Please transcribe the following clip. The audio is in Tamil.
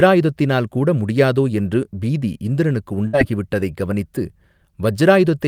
வஜ்ராயுதத்தினால் கூட முடியாதோ என்று பீதி இந்திரனுக்கு உண்டாகி விட்டதைக் கவனித்து வஜ்ராயுதத்தைவிட